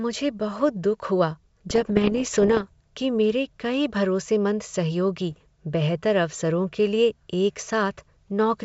मुझे बहुत दुख हुआ जब मैंने सुना कि मेरे कई भरोसेमंद सहयोगी बेहतर अवसरों के लिए एक साथ नौकरी